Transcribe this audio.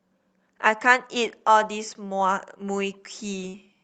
I can't eat all this Mui Kee